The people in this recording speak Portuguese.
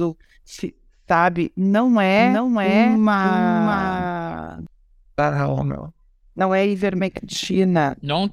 se, sabe? Não é uma. Tá, não é ivermectina. Não é um tá,